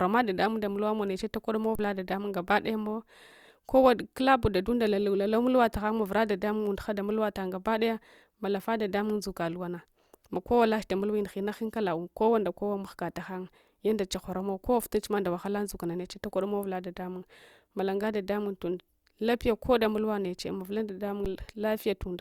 mavuran da damung nda mulwa mow neche takodumow uvuladedamung gebodayamowa kowa kulabe dadunda lelulala mulwa toghan mavure dedemung undughs nda mulwa tan gabadaya malafa nɗaɗamung dzuka dunye luwana makowa lach nda mulwin ghina ghankala kowa nda kowa mahga taghan yada chaghuramow kowa vutunchma nda wahala ndzukna neche takudmow uvula nɗaɗamung malunga dadamung tunde lapye konda mulwa neche mavulun nɗaɗamung lapiya tunde